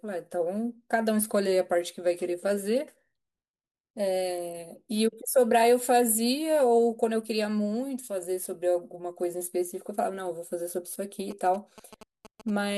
falei, ah, então, cada um escolhe a parte que vai querer fazer. é, E o que sobrar eu fazia, ou quando eu queria muito fazer sobre alguma coisa em específico, eu falava, não, eu vou fazer sobre isso aqui e tal.